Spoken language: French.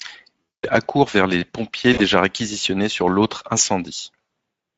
accourt vers les pompiers déjà réquisitionnés sur l'autre incendie.